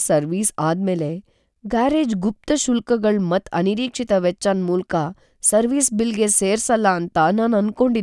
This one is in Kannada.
ಸರ್ವಿಸ್ ಅದ್ ಮೇಲೆ ಗ್ಯಾರೇಜ್ ಗುಪ್ತ ಶುಲ್ಕಗಳ್ ಮತ್ ಅನಿರೀಕ್ಷಿತ ವೆಚ್ಚನ್ ಮೂಲ ಸರ್ವಿಸ್ ಬಿಲ್ಗೆ ಸೇರ್ಸಲ್ಲ ಅಂತ ನಾನ್ ಅನ್ಕೊಂಡಿದ್ದೇನೆ.